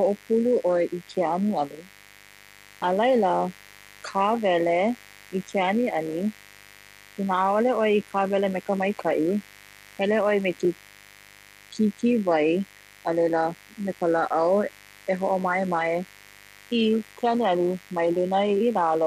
hoʻopulu ʻoe i ke aniani alaila kawele i ke aniani ina ʻaʻole ʻoe kawele me ka maikaʻi hele ʻoe me ke kiki wai alaila hela ʻoe me ka laʻau e hoʻomaʻemaʻ e i ke aniani mai luna i lalo